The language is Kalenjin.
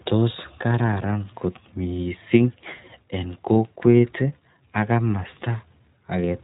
nekararan kot missing. En kokwet ak kamosto